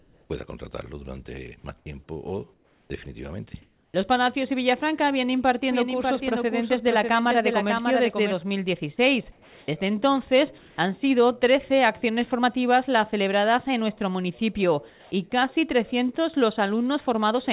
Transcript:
pueda contratarlo durante más tiempo o definitivamente. Los Palacios y Villafranca vienen impartiendo cursos procedentes de la Cámara de Comercio desde 2016. Desde entonces han sido 13 acciones formativas las celebradas en nuestro municipio y casi 300 los alumnos formados